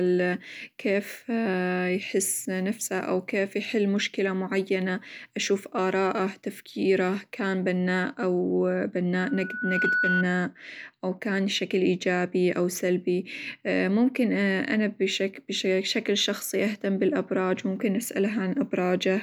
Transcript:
مثل كيف يحس نفسه، أو كيف يحل مشكلة معينة، أشوف آراءه، تفكيره كان بناء، أو بناء -نقد- نقد بناء، أو كان شكل إيجابي، أو سلبي، ممكن أنا -بش- -بشك- بشكل شخصي أهتم بالأبراج، ممكن أسأله عن أبراجه،